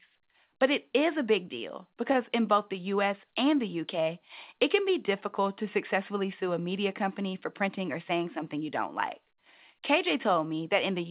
But it is a big deal because in both the US and the UK, it can be difficult to successfully sue a media company for printing or saying something you don't like. KJ told me that in the